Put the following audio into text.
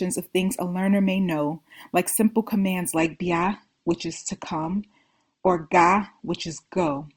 of things a learner may know, like simple commands like bia, which is to come, or ga, which is go.